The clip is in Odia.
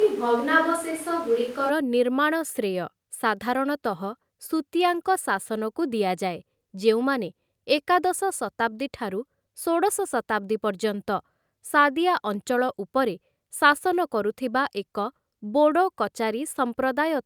ଭଗ୍ନାବଶେଷଗୁଡ଼ିକର ନିର୍ମାଣ ଶ୍ରେୟ ସାଧାରଣତଃ ଶୁତୀୟାଙ୍କ ଶାସନକୁ ଦିଆଯାଏ, ଯେଉଁମାନେ ଏକାଦଶ ଶତାବ୍ଦୀ ଠାରୁ ଷୋଡ଼ଶ ଶତାବ୍ଦୀ ପର୍ଯ୍ୟନ୍ତ ସାଦିଆ ଅଞ୍ଚଳ ଉପରେ ଶାସନ କରୁଥିବା ଏକ ବୋଡ଼ୋ କଚାରୀ ସଂପ୍ରଦାୟ